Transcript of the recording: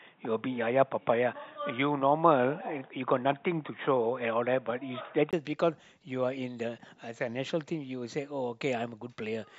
you a bit ya ya papaya you normal you got nothing to throw and all that but is that's just because you are in the national team you will say oh okay I'm a good player